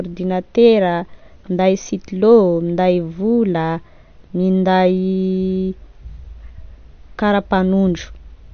ôrdinatera, minday sitilô, minday vola, minday karapanondro.